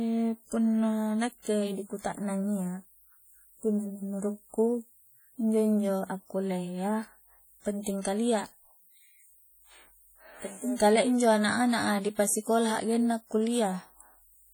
punna nakke di kutaknang iya punna menurukku injo-injo akkulia iya penting kalia penting kalia injo anak-anak a di pasikola hakgenna kullia